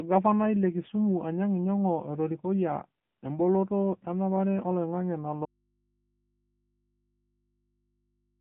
Olgavanai le Kisumu Anyang’ Nyong’o etorikoia emboloto enapare oloingange nalo